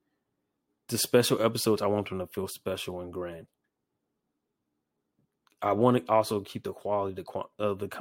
the special episodes i want them to feel special and grand i want to also keep the quality of the